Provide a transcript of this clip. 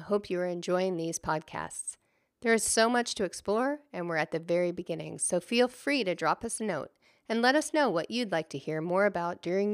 hope you are enjoying these podcasts. There is so much to explore, and we're at the very beginning, so feel free to drop us a note and let us know what you'd like to hear more about during